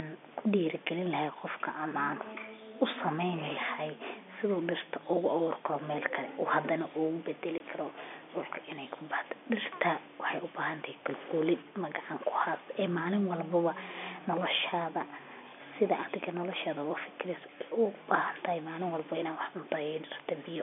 tallaalaa meel diyaar ah sida dhul la qoday ama jawaan carro lagu